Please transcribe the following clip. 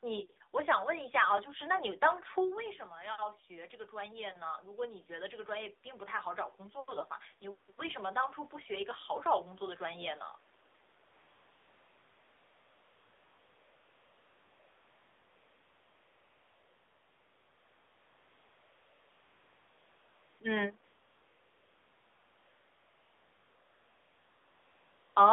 你，我想问一下啊，就是那你当初为什么要学这个专业呢？如果你觉得这个专业并不太好找工作的话，你为什么当初不学一个好找工作的专业呢？嗯